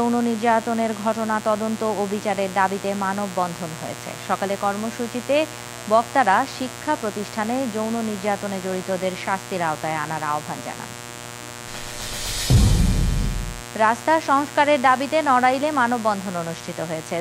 যৌন নির্যাতনের ঘটনা তদন্ত ও বিচারের দাবিতে মানববন্ধন হয়েছে সকালে কর্মসূচিতে বক্তারা শিক্ষা প্রতিষ্ঠানে যৌন নির্যাতনে জড়িতদের শাস্তির আওতায় আনার আহ্বান জানান রাস্তা সংস্কারের দাবিতে নড়াইলে মানববন্ধন অনুষ্ঠিত হয়েছে